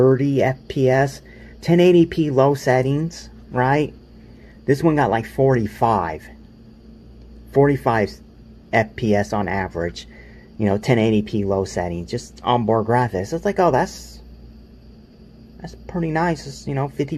30 FPS, 1080p low settings, right? This one got like 45. 45 FPS on average. You know, 1080p low setting. Just on board graphics. it's like, oh, that's... That's pretty nice. It's, you know,